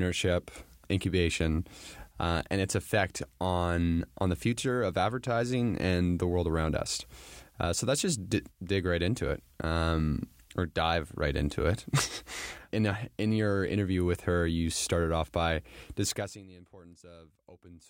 entrepreneurship incubation uh, and its effect on on the future of advertising and the world around us. Uh, so let's just d- dig right into it, um, or dive right into it. in a, in your interview with her, you started off by discussing the importance of open